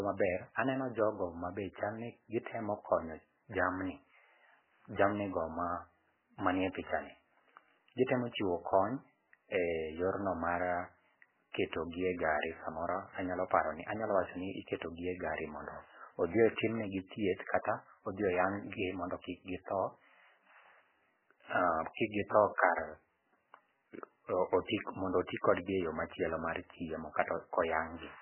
maber, aneno jogo ma be chalni gitemo konyo jamni, jamni go manie pichani. Gitemo chiwo kony e yorno mar keto gi e gari samoro anyalo paroni, anyalo wachoni iketo gi e gari mondo odhi otimnegi thieth kata odhi oyang'gi mondo kik githo, kik githo kar mondo oti kodgi e yo machielo mar chiemo kata ka oyang'gi.